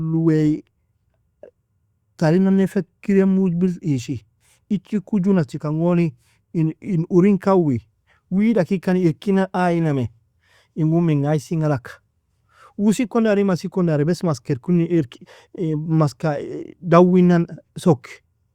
wea tarin nannea fekirn mujbil ishi, ichi ku ju nachikan goni in urin kauwe, wida kik kani irkina ayname, ingun menga isin galaka, uosi kon dari mas ikon dari besi mask maska dawina soki.